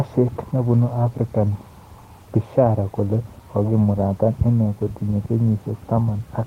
shekh nebunu Afrika Bishara kole kogimuratan ine kotinye kenyisyek taman ak